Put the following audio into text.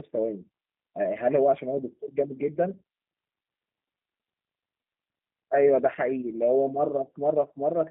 في ثواني آه، هل هو عشان هو دكتور جامد جدا ايوه ده حقيقي اللي هو مره في مره في مره